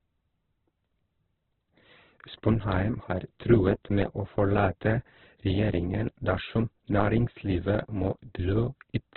Sponheim har truet med å forlate Regjeringen dersom næringslivet må blø